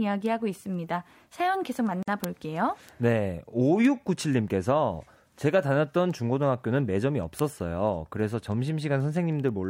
이야기하고 있습니다. 사연 계속 만나볼게요. 네, 5697님께서 제가 다녔던 중고등학교는 매점이 없었어요. 그래서 점심시간 선생님들